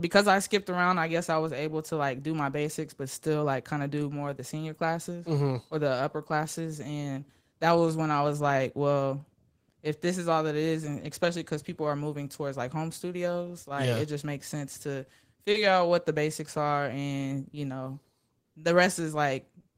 because I skipped around. I guess I was able to like do my basics, but still like kind of do more of the senior classes mm-hmm. or the upper classes, and that was when I was like, well. If this is all that it is, and especially because people are moving towards like home studios, like yeah. it just makes sense to figure out what the basics are and you know the rest is like